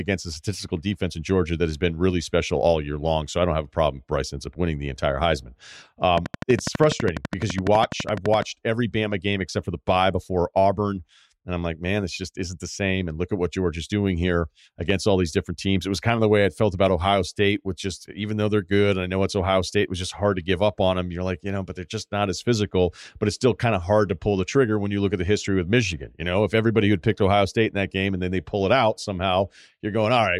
against a statistical defense in Georgia that has been really special all year long. So I don't have a problem if Bryce ends up winning the entire Heisman. Um, it's frustrating because you watch, I've watched every Bama game except for the bye before Auburn. And I'm like, man, this just isn't the same. And look at what George is doing here against all these different teams. It was kind of the way I felt about Ohio State, which just, even though they're good, I know it's Ohio State, it was just hard to give up on them. You're like, you know, but they're just not as physical, but it's still kind of hard to pull the trigger when you look at the history with Michigan. You know, if everybody had picked Ohio State in that game and then they pull it out somehow, you're going, all right,